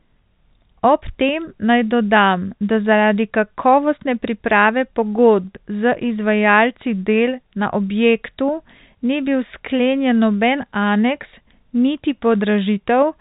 Ob tem naj dodam, da zaradi kakovostne priprave pogodb z izvajalci del na objektu ni bil sklenjen noben aneks, niti podražitev,